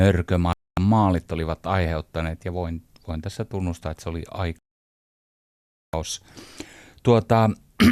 Mörkö Markon maalit olivat aiheuttaneet ja voin, voin tässä tunnustaa, että se oli aika liikennekaos. Tuota,